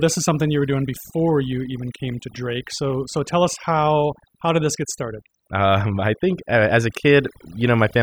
this is something you were doing before you even came to Drake. So so tell us how how did this get started? Um, I think uh, as a kid, you know, my family